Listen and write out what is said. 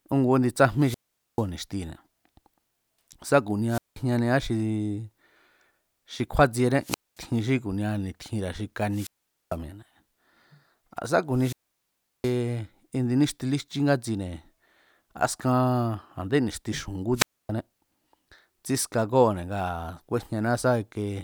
úngu índi tsájmí ni̱xtine̱ sá ku̱nia bejñaniá xi xi kjúátsiené tjin xí ni̱tjinra̱ xi kanika̱ mi̱e̱ne̱ a̱ sá ku̱ni indi níxti líjchí ngatsine̱ askan a̱ndé ni̱xti xu̱ngú tsískáné, tsíska kóo̱ne̱ ngaa̱ a̱ kúéjñaniá sá ike